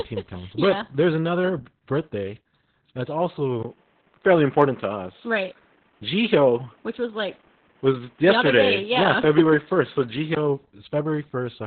18th comes. But there's another birthday that's also fairly important to us. Right. Jihyo. Which was like. Was yesterday. Day, yeah. yeah. February 1st. So Jihyo is February 1st. So